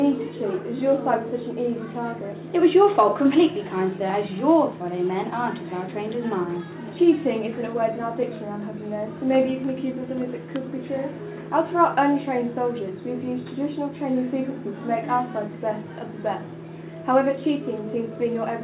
need to cheat, as your side was such an easy target. It was your fault completely, kind sir, as your fellow men aren't as well trained as mine. Cheating isn't a word in our dictionary, i am happy you know, so maybe you can accuse us of something that could be true. As for our untrained soldiers, we've used traditional training sequences to make our side the best of the best. However, cheating seems to be your